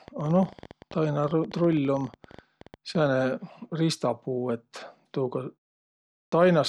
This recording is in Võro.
a noh, tainaru- trull um sääne riistapuu, et tuuga tainas